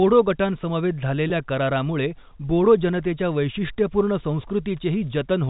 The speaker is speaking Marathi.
बोडो गटांसमवेत झालेल्या करारामुळे बोडो जनतेच्या वैशिष्ट्यपूर्ण संस्कृतीचेही जतन